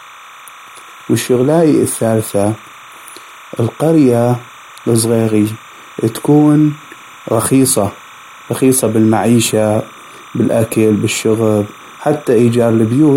، والشغلاي الثالثة القرية الصغيغي تكون غخيصا ، غخيصا بالمعيشة بالاكل بالشغب حتى ايجار البيوت